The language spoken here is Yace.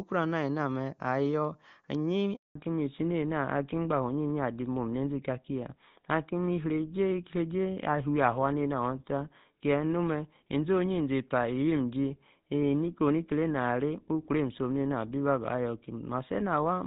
ukro, amaa ali-namee, ayor enyi, aki-mi-si nan naa aki-igba-fee, enyi-yi adimomu, nezi-kaki-yaa akim-mi, reje. inege, awia-afua, nena waa-stata, kiee, emu, mee izi-oyii-izi-era, eyim-ejie eeh, niki leeh, naa-array, ukroma-isom, nena, bi-ba- baa yor-kim, ma-sene-awaa,